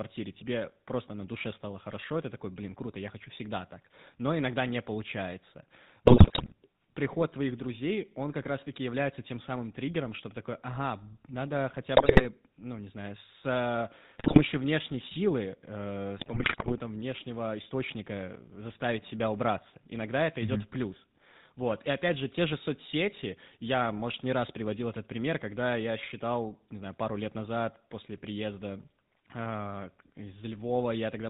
квартире, тебе просто на душе стало хорошо, ты такой, блин, круто, я хочу всегда так. Но иногда не получается. Вот приход твоих друзей, он как раз-таки является тем самым триггером, чтобы такой, ага, надо хотя бы, ну, не знаю, с э, помощью внешней силы, э, с помощью какого-то внешнего источника заставить себя убраться. Иногда это идет mm-hmm. в плюс. Вот. И опять же, те же соцсети, я, может, не раз приводил этот пример, когда я считал, не знаю, пару лет назад после приезда а, из Львова. Я тогда